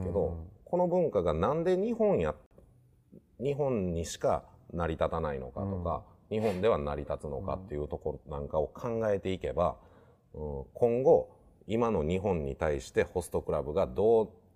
けど、うん、この文化がなんで日本や、日本にしか成り立たないのかとか、うん、日本では成り立つのかっていうところなんかを考えていけば、うん、今後今の日本に対してホストクラブがどう